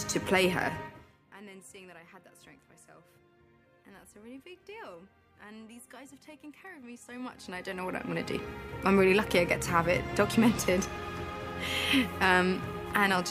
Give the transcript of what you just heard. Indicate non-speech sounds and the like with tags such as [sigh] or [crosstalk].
to play her, and then seeing that I had that strength myself. And that's a really big deal. And these guys have taken care of me so much, and I don't know what I'm gonna do. I'm really lucky I get to have it [laughs] documented. um, and I'll